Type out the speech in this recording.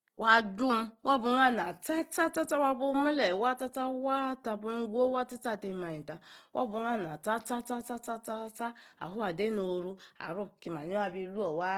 Waa jung waa bung aba nona tcha tcha. Waa bung imle wa tcha tcha wanta waa bung igwe tcha tcha tcha a bung a fua dei noru arom akii manyi abi lue